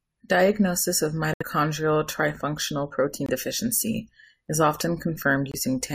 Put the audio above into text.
Diagnosis of mitochondrial trifunctional protein deficiency is often confirmed using